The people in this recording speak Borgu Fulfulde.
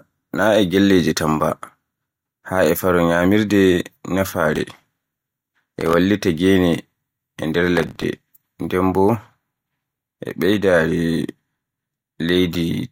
na e gelleje tan ba, haa e faaro nyamirde, nafaare, e wallutuki gene e nder ladde, nden bo e beydaare leydi